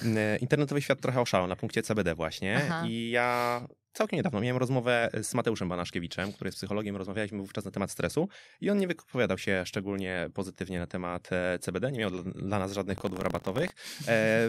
Internetowy świat trochę oszalał na punkcie CBD właśnie Aha. i ja całkiem niedawno miałem rozmowę z Mateuszem Banaszkiewiczem, który jest psychologiem, rozmawialiśmy wówczas na temat stresu i on nie wypowiadał się szczególnie pozytywnie na temat CBD, nie miał dla nas żadnych kodów rabatowych.